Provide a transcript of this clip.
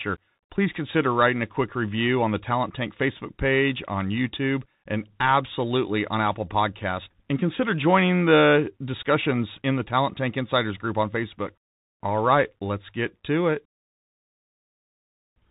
Please consider writing a quick review on the Talent Tank Facebook page, on YouTube, and absolutely on Apple Podcast. And consider joining the discussions in the Talent Tank Insiders group on Facebook. All right, let's get to it.